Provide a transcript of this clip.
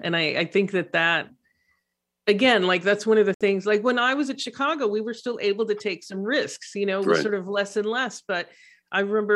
and i i think that that again like that's one of the things like when i was at chicago we were still able to take some risks you know right. sort of less and less but i remember